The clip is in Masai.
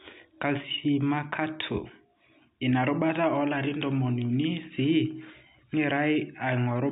(Calciomercato)Inarubata olarin tomoniuni sii egirae aingoru